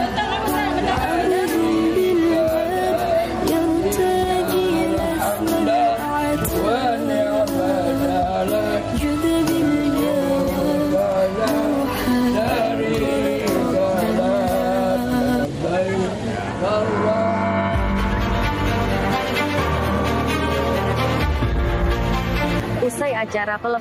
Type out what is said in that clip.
acara